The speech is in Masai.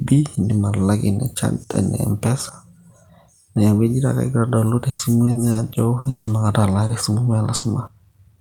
indim atalakie ene... e mpesa niaku ejito ake ekitadalu tesimu enye ajo ake atalaa tesimu meelasima